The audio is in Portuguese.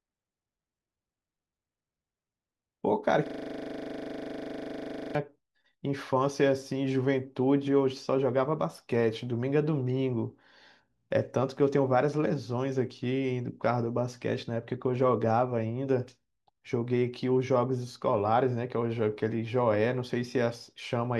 Pô, cara, que minha infância, assim, juventude, eu só jogava basquete, domingo a domingo. É tanto que eu tenho várias lesões aqui do carro do basquete, na época que eu jogava ainda. Joguei aqui os jogos escolares, né, que é o jo- aquele Joé, não sei se as- chama